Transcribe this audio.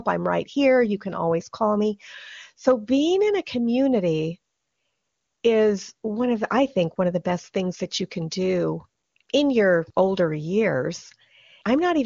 I'm right here. You can always call me. So being in a community is one of the, I think, one of the best things that you can do in your older years I'm not even